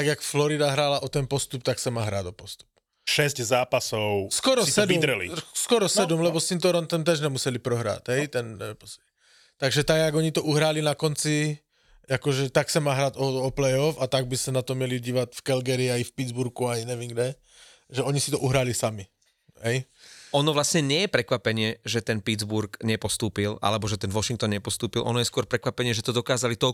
jak Florida hrála o ten postup, tak sa má hrát o postup. 6 zápasov skoro si sedm, to Skoro no. sedm, no, no. s tým Torontem tež nemuseli prohrát. Hej, no. ten, eh, takže tak, jak oni to uhráli na konci, akože tak sa má hrať o, o playoff a tak by sa na to mieli dívať v Calgary aj v Pittsburghu aj neviem kde, že oni si to uhráli sami. Hej? ono vlastne nie je prekvapenie, že ten Pittsburgh nepostúpil, alebo že ten Washington nepostúpil. Ono je skôr prekvapenie, že to dokázali toľko